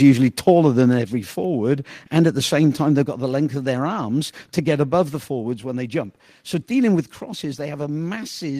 usually taller than every forward, and at the same time, they've got the length of their arms to get above the forwards when they jump. So, dealing with crosses, they have a massive,